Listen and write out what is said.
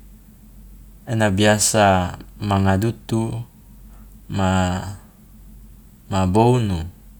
ena biasa manga dutu ma ma bounu,